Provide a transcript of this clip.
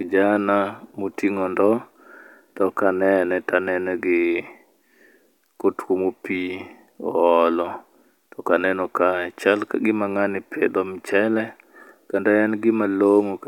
kijana motingó ndo. To kanene, to anene gi, kotuomo pi oolo. To kaneno kae to chal ka gima ngáni pidho mchele kendo en gima longó,